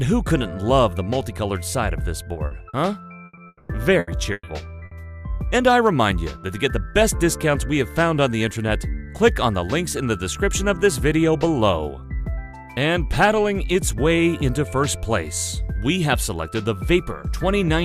who couldn't love the multicolored side of this board, huh? Very cheerful. And I remind you that to get the best discounts we have found on the internet, Click on the links in the description of this video below. And paddling its way into first place, we have selected the Vapor